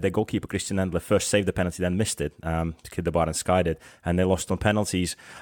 their goalkeeper Christiane Endler first saved the penalty, then missed it. Um, Kid the bar and Sky did, and they lost on penalties.